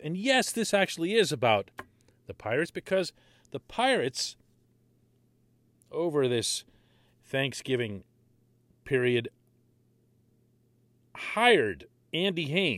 And yes, this actually is about the Pirates because the Pirates over this Thanksgiving period hired Andy Haynes